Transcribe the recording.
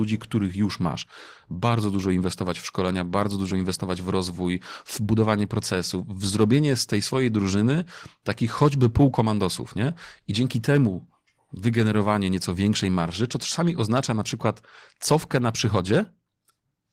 ludzi, których już masz. Bardzo dużo inwestować w szkolenia, bardzo dużo inwestować w rozwój, w budowanie procesu, w zrobienie z tej swojej drużyny takich choćby pół komandosów. Nie? I dzięki temu wygenerowanie nieco większej marży, co czasami oznacza na przykład cofkę na przychodzie,